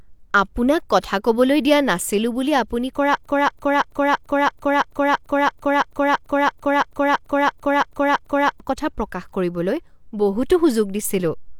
আপোনাক কথা ক'বলৈ দিয়া নাছিলো বুলি আপুনি কৰা কথা প্ৰকাশ কৰিবলৈ বহুতো সুযোগ দিছিলোঁ।